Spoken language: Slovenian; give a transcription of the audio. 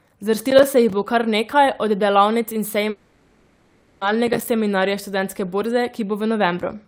Zvrstilo se jih bo kar nekaj, od delavnic in sejmov tradicionalnega Seminarja Študentske borze, ki bo v novembru.